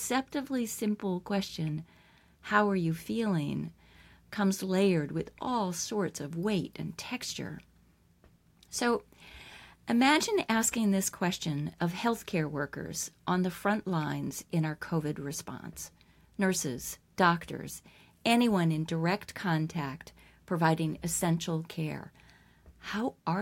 deceptively simple question, How are you feeling? comes layered with all sorts of weight and texture. So imagine asking this question of healthcare workers on the front lines in our COVID response nurses, doctors, anyone in direct contact providing essential care. How are